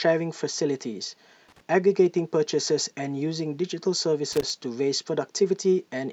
sharing facilities aggregating purchases and using digital services to raise productivity and